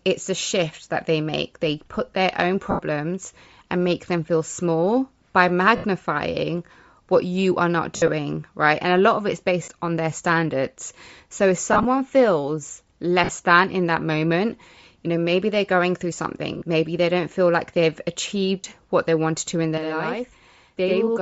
it's a shift that they make. They put their own problems and make them feel small by magnifying what you are not doing, right? And a lot of it's based on their standards. So if someone feels less than in that moment, you know, maybe they're going through something, maybe they don't feel like they've achieved what they wanted to in their life, they will